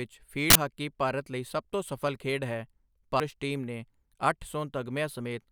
ਵਿੱਚ ਹਾਕੀ ਭਾਰਤ ਲਈ ਸਭ ਤੋਂ ਸਫਲ ਖੇਡ ਹੈ, ਭਾਰਤੀ ਪੁਰਸ਼ ਟੀਮ ਨੇ ਅੱਠ ਸੋਨ ਤਗਮਿਆਂ ਸਮੇਤ